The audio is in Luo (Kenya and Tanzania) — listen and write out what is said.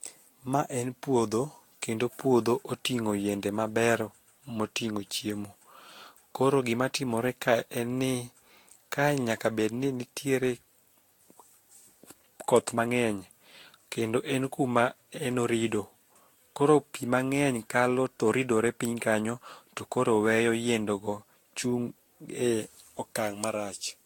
ma en puodho kendo puodho otingo yiende mabero motingo chiemo, koro gima timore ka kae nyaka bed ni nitiere koth mang'eny kendo en kuma en orido koro pi mang'eny kalo to ridore piny kanyo to koro weyo yiende go chung' e okang' marach